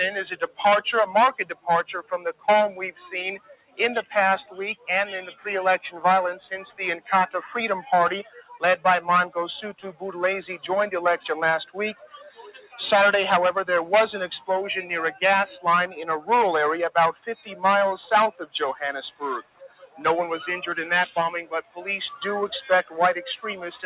is a departure, a marked departure from the calm we've seen in the past week and in the pre-election violence since the Inkatha Freedom Party, led by Mongo Buthelezi, joined the election last week. Saturday, however, there was an explosion near a gas line in a rural area about 50 miles south of Johannesburg. No one was injured in that bombing, but police do expect white extremists in that